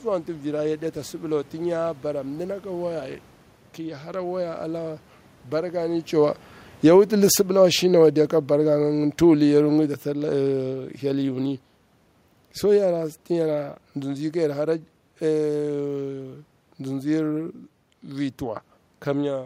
tsuwa anti vira ya ɗeta sibila wa, tin ya bara mdinaka waya ki hara waya ala barkani cewa ya wuti sibila wa ashina ka barkanga ƙida thwulyaru atiti hyel yuni, so tin yara nzinzi ka yar hara nzirnzir vir tuwa, kam nya